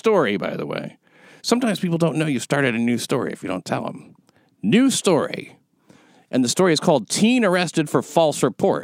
story, by the way. Sometimes people don't know you started a new story if you don't tell them. New story and the story is called Teen Arrested for False Report.